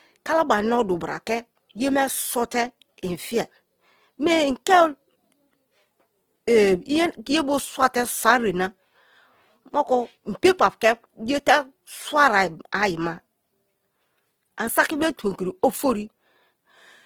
kalabari na odu bra ke ye me so te infiye mie i ke ye bo swate soi ye me i paper ke ye to swai be ayi ma ani saki be tomi kiri ofori